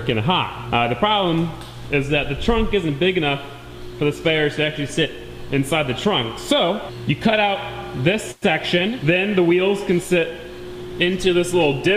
freaking hot. Uh, the problem is that the trunk isn't big enough for the spares to actually sit inside the trunk. So you cut out this section, then the wheels can sit into this little